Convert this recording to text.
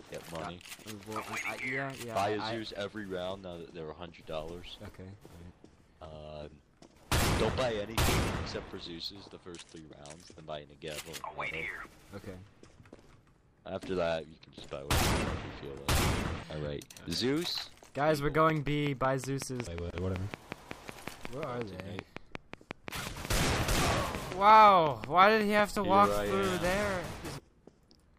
Get money. Uh, well, I, I, yeah, yeah. Buy I, use every round now that they're a hundred dollars. Okay. Right. Um. Don't buy anything except for Zeus's the first three rounds, then buy any gavel. I'll wait here. Okay. After that, you can just buy whatever you feel like. Alright. Okay. Zeus? Guys, we're going B. Buy Zeus's. Wait, wait, whatever. Where are they? Wow, why did he have to Here walk I through am. there?